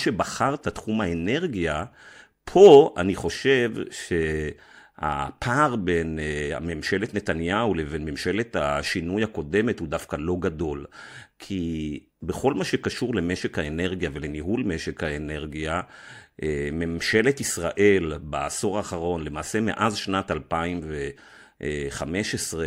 שבחרת, תחום האנרגיה, פה אני חושב ש... הפער בין אה, ממשלת נתניהו לבין ממשלת השינוי הקודמת הוא דווקא לא גדול. כי בכל מה שקשור למשק האנרגיה ולניהול משק האנרגיה, אה, ממשלת ישראל בעשור האחרון, למעשה מאז שנת 2015,